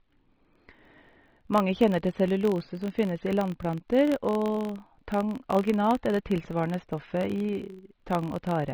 Mange kjenner til cellulose, som finnes i landplanter, og tang alginat er det tilsvarende stoffet i tang og tare.